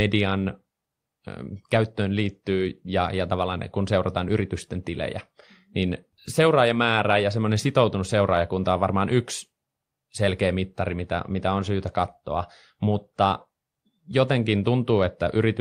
median ähm, käyttöön liittyy ja, ja tavallaan kun seurataan yritysten tilejä, niin seuraajamäärä ja semmoinen sitoutunut seuraajakunta on varmaan yksi selkeä mittari, mitä, mitä on syytä katsoa, mutta jotenkin tuntuu, että